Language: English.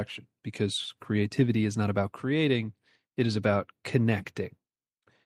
direction because creativity is not about creating, it is about connecting.